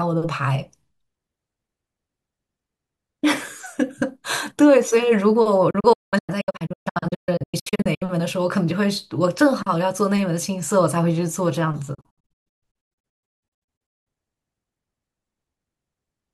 我的牌。对，所以如果如果我们俩在一个牌桌上，就是你缺哪一门的时候，我可能就会我正好要做那一门的清一色，我才会去做这样子。